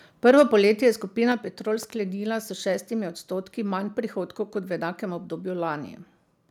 Prvo polletje je skupina Petrol sklenila s šestimi odstotki manj prihodkov kot v enakem obdobju lani.